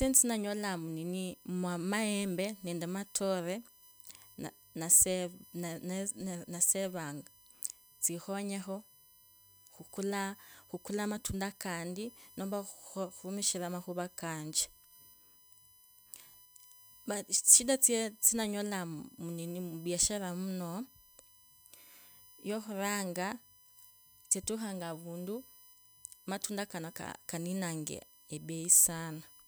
tsisendi tsananyolanga mu_nini mumaembe nende mature na- ne- nasevanga, tsikhonyokho khukula khukula matunda kandi nompa khurumishira makhuva kache. But tsishida tsonunyolangu avundu amatunda kano kaninanga ebei sana.